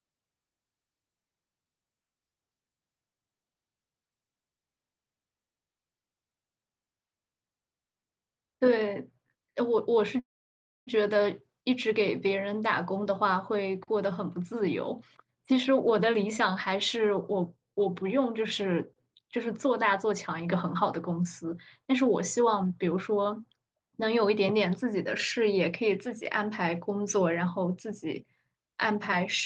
对，呃我我是觉得一直给别人打工的话，会过得很不自由。其实我的理想还是我我不用就是就是做大做强一个很好的公司，但是我希望比如说能有一点点自己的事业，可以自己安排工作，然后自己安排时